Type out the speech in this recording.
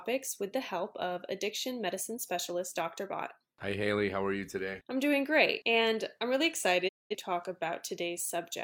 topics with the help of addiction medicine specialist Dr. Bott. Hi, Haley. How are you today? I'm doing great, and I'm really excited talk about today's subject.